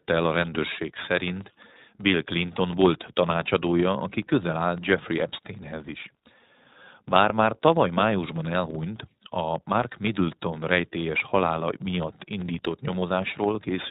el a rendőrség szerint Bill Clinton volt tanácsadója, aki közel állt Jeffrey Epsteinhez is. Bár már tavaly májusban elhunyt, a Mark Middleton rejtélyes halála miatt indított nyomozásról készült